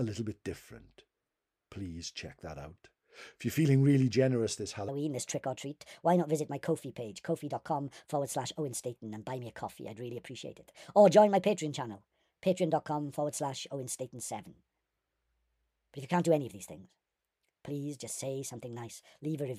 little bit different. Please check that out. If you're feeling really generous this Halloween, this trick or treat, why not visit my Ko-fi page, ko-fi.com forward slash Owen Staten, and buy me a coffee? I'd really appreciate it. Or join my Patreon channel, patreon.com forward slash Owen Staten 7. But if you can't do any of these things, please just say something nice, leave a